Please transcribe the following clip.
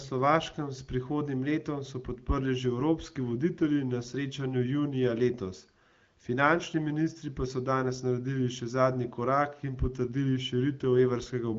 Slovaškem s prihodnjim letom so podprli že evropski voditelji na srečanju junija letos, finančni ministri pa so danes naredili še zadnji korak in potrdili širitev evrskega